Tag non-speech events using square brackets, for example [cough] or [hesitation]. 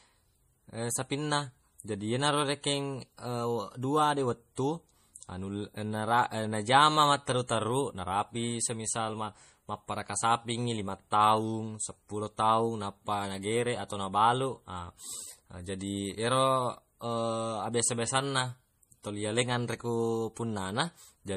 [hesitation] sapinna jadi yenaro rekeng [hesitation] dua de wettu anu- nara- najama matterru-terru narapi semisal ma- mapparaka sapingnge limattaung seppulo taung nappa nagere atau nabalu na [noise] jadi ero [hesitation] abiasa-biasanna toli yaleng anre ko punnana